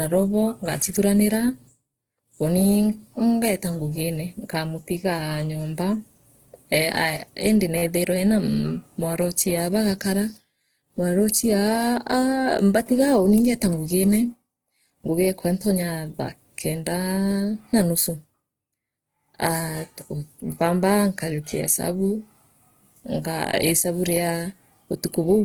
na nobo ngachithuranira uuni ngeetaa ngugine nkamutiga nyomba ee aa iindi neethaira eena muntu mwarochia bagakara mwarochia aa mbatigaa uni ngeta ngugine ngugiekwa ntonyaa thaa kenda na nusu aa tu mpambaa nkaajukia ntoryaa thaa kenda na nusu aa tu mpambaa nkaajukia esabu nga isabu ria utuku buu